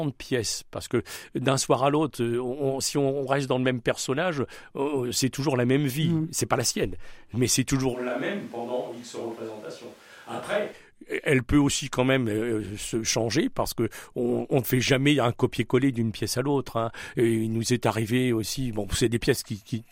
de pièce, parce que d'un soir à l'autre, euh, si on reste dans le même personnage, euh, c'est toujours la même vie. Mm. C'est pas la sienne mais c'est toujours la même pendant X représentations. Après, elle peut aussi quand même euh, se changer parce que on, ne fait jamais un copier-coller d'une pièce à l'autre. Hein. Il nous est arrivé aussi, bon, c'est des pièces